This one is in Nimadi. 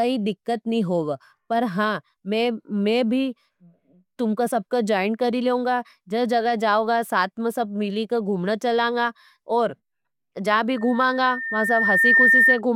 कहीं दिक्कत नी होवे। पर हां, मैं, मैं भी, तुमका सबका जॉइन करी लेओंगा, साथ में सब मिलीक घूमने चलांगा, और जाबी गुमांगा, महाँ सब हसी कुसी से